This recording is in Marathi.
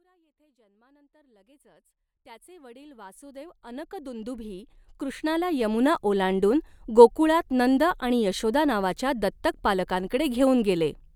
येथे जन्मानंतर लगेचच, त्याचे वडील वासुदेव अनकदुंदुभी कृष्णाला यमुना ओलांडून, गोकुळात नंद आणि यशोदा नावाच्या दत्तक पालकांकडे घेऊन गेले.